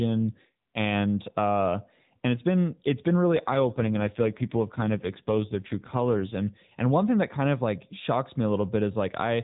and uh, and it's been it's been really eye opening and I feel like people have kind of exposed their true colors and and one thing that kind of like shocks me a little bit is like I